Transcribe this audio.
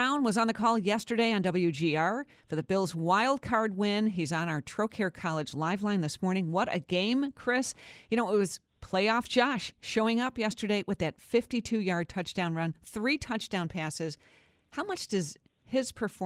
Brown was on the call yesterday on WGR for the Bills' wild card win. He's on our Trocaire College live line this morning. What a game, Chris. You know, it was playoff Josh showing up yesterday with that 52 yard touchdown run, three touchdown passes. How much does his